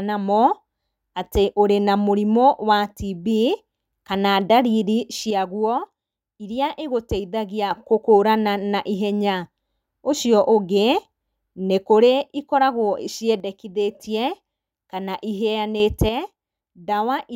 namo, atĩ wĩna mũrimũ wa TB, kana ndariri ciaguo, iria cigũteithagia gũkũrana naihenya. Ũcio ũngĩ, nĩkũrĩ ikoragwo ciandekithĩtie, kana iheyanĩte, ndawa